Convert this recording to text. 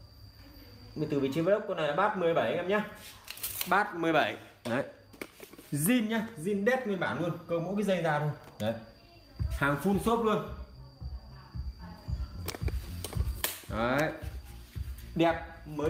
từ vị trí bắt ốc con này là bát 17 em nhá bát 17 đấy zin nhá zin đét nguyên bản luôn câu mỗi cái dây ra thôi đấy hàng full shop luôn đấy đẹp mới